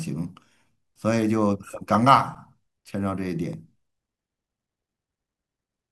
型，所以就很尴尬，牵扯到这一点。